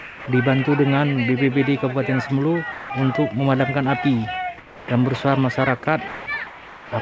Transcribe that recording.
dibantu dengan BPBD Kabupaten Semulu untuk memadamkan api dan berusaha masyarakat